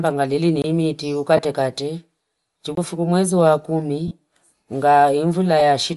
nga lili ni imeti, ukate kate. Chukufu kumuwezu wa akumi, nga imvula ya shitu